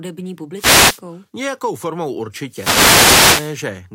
hudební publicistikou? Nějakou formou určitě. Je možné, že